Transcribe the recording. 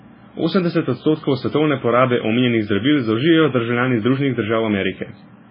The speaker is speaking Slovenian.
Osemdeset odstotkov svetovne porabe omenjenih zdravil zaužijejo državljani Združenih držav Amerike.